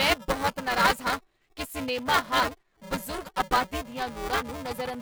ਮੈਂ ਬਹੁਤ ਨਾਰਾਜ਼ ਹਾਂ ਕੀ ਸਿਨੇਮਾ ਹਾਲ ਬਜ਼ੁਰਗ ਆਬਾਦੀ ਦੀਆਂ ਲੋੜਾਂ ਨੂੰ ਨਜ਼ਰਅੰਦਾਜ਼